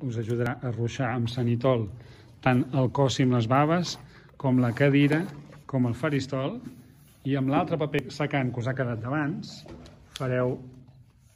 us ajudarà a ruixar amb sanitol tant el cos i les baves com la cadira, com el faristol i amb l'altre paper secant que us ha quedat d'abans fareu